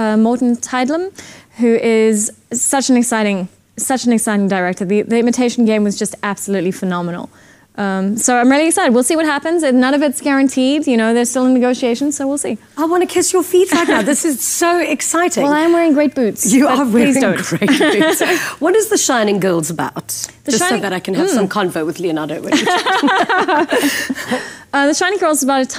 uh, Morten Tyldum, who is such an exciting, such an exciting director. The, the Imitation Game was just absolutely phenomenal. Um, so I'm really excited. We'll see what happens. And none of it's guaranteed. You know, they're still in negotiations, so we'll see. I want to kiss your feet right now. This is so exciting. Well, I am wearing great boots. You are wearing great boots. what is The Shining Girls about? The Just Shining... so that I can have mm. some convo with Leonardo. uh, the Shining Girls is about a